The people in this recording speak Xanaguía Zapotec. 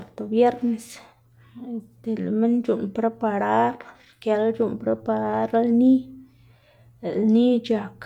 cuarto viernes este lëꞌ minn c̲h̲uꞌnn preparar, lëꞌ rkel c̲h̲uꞌnn preparar lni, lëꞌ lni c̲h̲ak.